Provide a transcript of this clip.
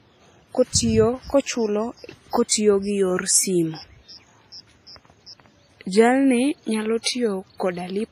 kotiyogi yor simo. Jalni nyalo tiyo koda lipa